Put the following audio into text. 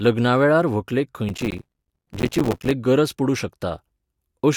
लग्ना वेळार व्हंकलेक खंयचीय, जेची व्हंकलेक गरज पडूंक शकता, अश्यो